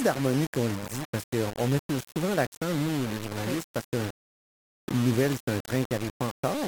d'harmonie qu'on le dit parce qu'on met souvent l'accent, nous, les journalistes, parce qu'une nouvelle, c'est un train qui arrive pas en retard,